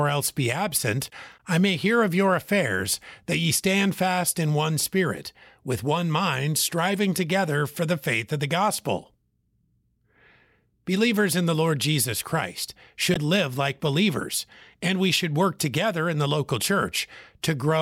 else be absent, I may hear of your affairs, that ye stand fast in one spirit, with one mind, striving together for the faith of the gospel. Believers in the Lord Jesus Christ should live like believers, and we should work together in the local church to grow